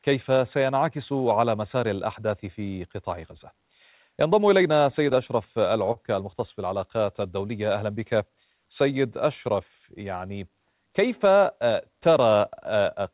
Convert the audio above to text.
كيف سينعكس على مسار الأحداث في قطاع غزة ينضم إلينا سيد أشرف العكا المختص بالعلاقات الدولية أهلا بك سيد أشرف يعني كيف ترى